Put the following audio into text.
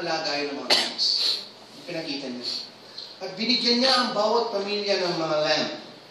lagay ng mga lamps. Pinakita niya. At binigyan niya ang bawat pamilya ng mga lamb